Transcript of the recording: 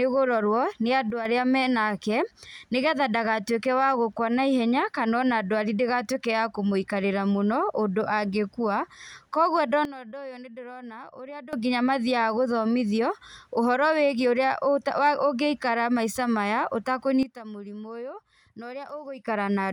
nĩkũrorwo nĩandũ arĩa menake, nĩgetha ndagatuĩke wa gũkwa naihenya, kana ona ndwari ndĩgatuĩke ya kũmũikarĩra mũno, ũndũ angĩkua, koguo ndona ũndũ ũyũ nindĩrona, ũrĩa nginya andũ mathiaga gũthomithio, ũhoro wĩgiĩ ũrĩa ũ ũngĩikara maica maya, ũtakũnyita mũrimũ ũyũ, na ũrĩa ũgũikara na